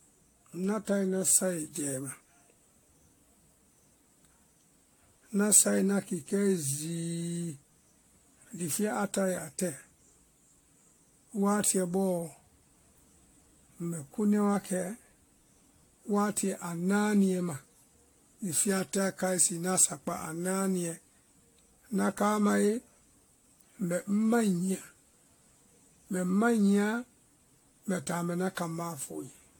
ŋna tae ŋna sae jɛɛma, ŋna sae ŋna kikɛe zii. nifiɛ a tae a kɛ waatiɛ bɔɔ mbɛ kunɛ wakɛ waatiɛ a náaniɛ ma. lifiɛ a tɛ a kae sinaã sakpá a náaniɛ, ŋna kamae mbɛ ŋ maĩ nyia, ŋmbɛ maĩ nyia mbɛ táa mbɛ ŋna kanbáa lɔ fue,